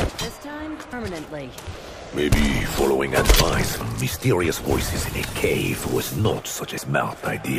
This time, permanently. Maybe following advice from mysterious voices in a cave was not such a smart idea.